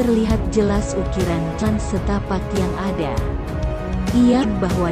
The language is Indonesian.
terlihat jelas ukiran jalan setapak yang ada. Ia bahwa